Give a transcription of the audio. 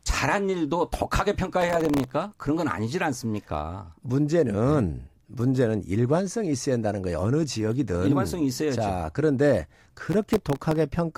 잘한 일도 독하게 평가해야 됩니까? 그런 건 아니질 않습니까? 문제는 문제는 일관성이 있어야 한다는 거예요. 어느 지역이든 일관성이 있어야죠. 자, 그런데 그렇게 독하게